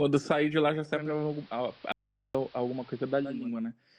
quando sair de lá já se aprendeu algum- a- aprendendo alguma coisa da língua, né?